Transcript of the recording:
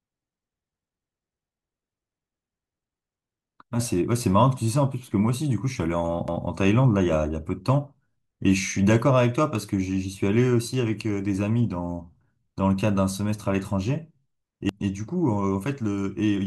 Ah, c'est ouais, c'est marrant que tu dis ça en plus, parce que moi aussi, du coup, je suis allé en, en Thaïlande, là, il y a, il y a peu de temps. Et je suis d'accord avec toi, parce que j'y j'y suis allé aussi avec euh, des amis dans, dans le cadre d'un semestre à l'étranger. Et, et du coup, euh, en fait, le, et il